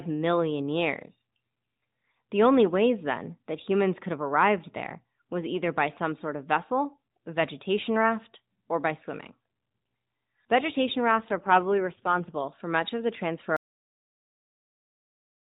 million years. The only ways, then, that humans could have arrived there was either by some sort of vessel, vegetation raft, or by swimming. Vegetation rafts are probably responsible for much of the transfer